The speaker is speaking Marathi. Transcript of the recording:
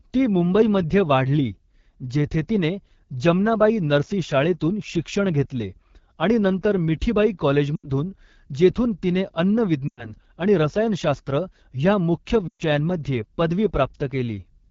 ती मुंबईमध्ये वाढली, जेथे तिने, जमनाबाई नरसी शाळेतून शिक्षण घेतले आणि नंतर मिठीबाई कॉलेजमधून, जेथून तिने अन्न विज्ञान आणि रसायनशास्त्र ह्या मुख्य विषयांमध्ये पदवी प्राप्त केली.